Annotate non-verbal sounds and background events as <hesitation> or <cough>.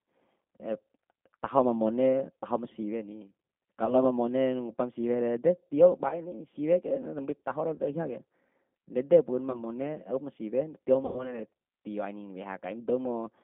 <hesitation> taho ma mone taho masiwe ni, kalo ma mone ngupa ma siwere de tio kabae siwe re na mbuipu taho ato ihake. Ndedepu ma mone au masiwen tio ma monere, tio angi weha kaim doumo